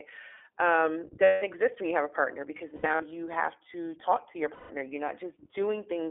um, doesn't exist when you have a partner because now you have to talk to your partner. You're not just doing things